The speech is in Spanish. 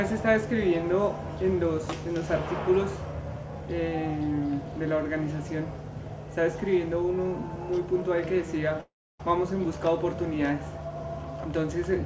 vez estaba escribiendo en los, artículos eh, de la organización, estaba escribiendo uno muy puntual que decía, vamos en busca de oportunidades. Entonces eh,